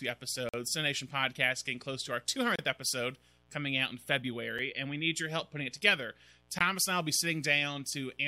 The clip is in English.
few episodes, Cination Podcast getting close to our 200th episode coming out in February, and we need your help putting it together. Thomas and I will be sitting down to